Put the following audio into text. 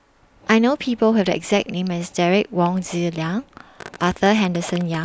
I know People Who Have The exact name as Derek Wong Zi Liang Arthur Henderson Young